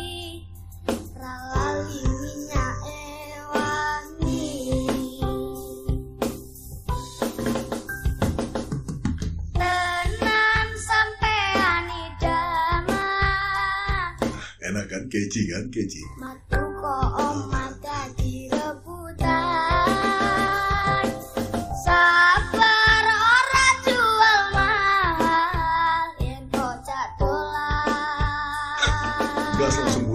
keji kan keji matu om mata direbutan sabar jual yang gas langsung